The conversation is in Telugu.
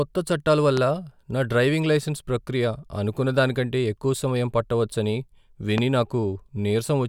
కొత్త చట్టాల వల్ల నా డ్రైవింగ్ లైసెన్స్ ప్రక్రియ అనుకున్న దానికంటే ఎక్కువ సమయం పట్టవచ్చని విని నాకు నీరసం